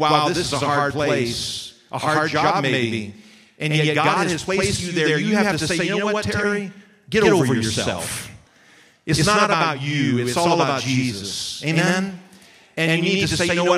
wow, this is a hard place, a hard job, maybe. And yet God has placed you there. You have to say, you know what, Terry? get over yourself. It's not about you, it's all about Jesus. Amen? And you need to say, you know what?